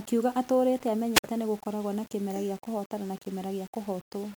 Akiuga atũrete amenyete nĩgũkoragwo na kĩmera gia kũhotana na kĩmera gia kũhotwo.